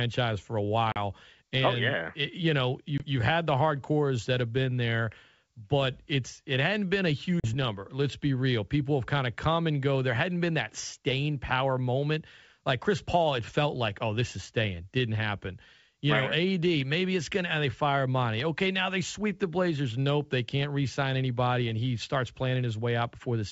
franchise for a while, oh, and oh, yeah. it, you know, you you've had the hardcores that have been there but it's it hadn't been a huge number. Let's be real. People have kind of come and go. There hadn't been that staying power moment. Like Chris Paul, it felt like, oh, this is staying. Didn't happen. You right. know, AD, maybe it's gonna and they fire Monty. Okay, now they sweep the Blazers. Nope, they can't re-sign anybody, and he starts planning his way out before the